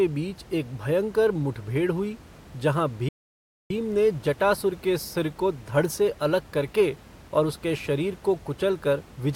के बीच एक भयंकर मुठभेड़ हुई, जहां भीम ने जटासुर के सिर को धड़ से अलग करके और उसके शरीर को कुचलकर